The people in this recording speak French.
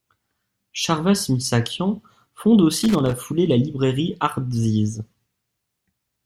Charvarche Missakian fonde aussi dans la foulée la librairie Ardziv.